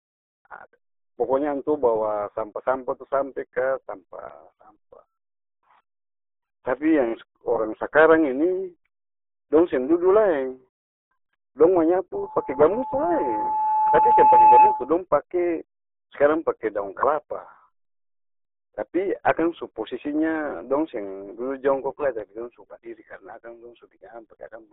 poko nya antua bawa sampah-sampah itu sampe ka tampa sampah, tapi yang orang sakarang ini, dong seng dudu lai, dong manyapu pake gamutu lae, tapi seng pake gamutu dong pake sakarang pake daong kalapa tapi, akang su posisi nya dong seng dudu jongkok lai, tapi dong su badiri karna akang dong su biking akang pake akang